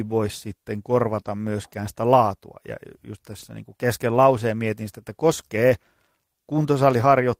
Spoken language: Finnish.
voi sitten korvata myöskään sitä laatua. Ja just tässä niin kuin kesken lauseen mietin sitä, että koskee kuntosaliharjoittelua,